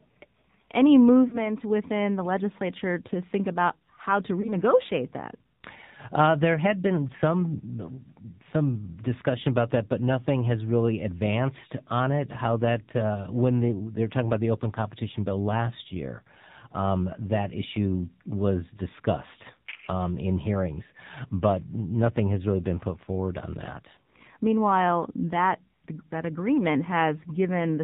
any movement within the legislature to think about how to renegotiate that? Uh, there had been some some discussion about that, but nothing has really advanced on it. How that uh, when they, they were talking about the open competition bill last year, um, that issue was discussed um, in hearings, but nothing has really been put forward on that. Meanwhile, that that agreement has given the